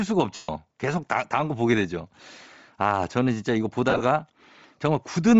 수가 없죠. 계속 다 다음 거 보게 되죠. 아, 저는 진짜 이거 보다가 정말 굳은